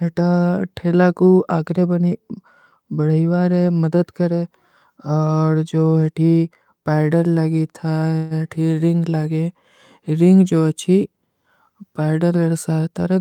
ହେଟା ଠେଲା କୋ ଆଗରେ ବନୀ ବଢିଵାରେ ମଦଦ କରେ। ଔର ଜୋ ହେଟୀ ପୈଡର ଲଗୀ ଥା, ହେଟୀ ରିଂଗ ଲଗେ। ରିଂଗ ଜୋ ଅଚ୍ଛୀ ପୈଡର ଗରସା ହୈ ତାରେ